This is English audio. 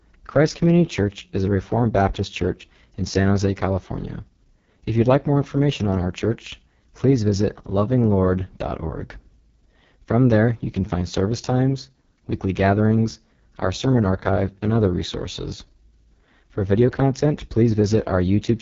Christ Community Church is a Reformed Baptist church in San Jose, California. If you'd like more information on our church, please visit lovinglord.org. From there, you can find service times, weekly gatherings, our sermon archive, and other resources. For video content, please visit our YouTube